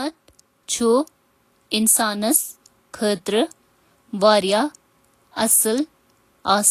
لوٗکَن ہُنٛد مواقعَن پٮ۪ٹھ توجہ دِنُک، پٲدٕ کرنُک تہٕ اتھ